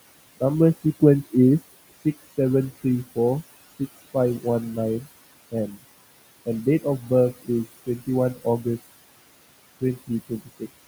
number sequence is six seven three four six five one nine M and date of birth is twenty one August twenty twenty six